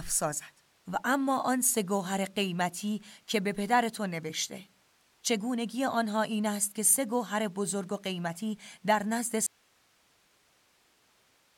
سازد و اما آن سه گوهر قیمتی که به پدر تو نوشته چگونگی آنها این است که سه گوهر بزرگ و قیمتی در نزد